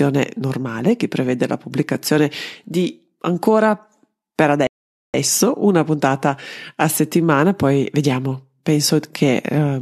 normale che prevede la pubblicazione di ancora più per adesso, una puntata a settimana, poi vediamo. Penso che um,